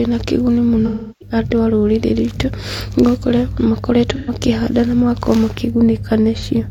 wĩna kĩguni mũno andũ a rũrĩrĩ rwitũ, nĩgũkorwo nĩmakoretwo makĩhanda na magakorwo makĩgunĩka nĩcio.